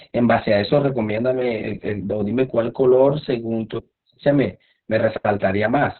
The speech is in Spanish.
en base a eso, recomiéndame el- el- o dime cuál color, según tu experiencia, me, me resaltaría más.